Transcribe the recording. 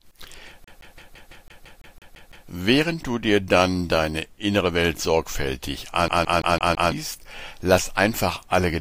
Während du dir dann deine innere Welt sorgfältig ansiehst, lass einfach alle